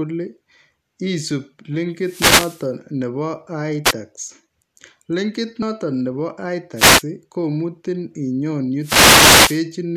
ii isib linkit noton nebo Itax, linkit noton nebo Itax komutin inyon yuton ii pechiniton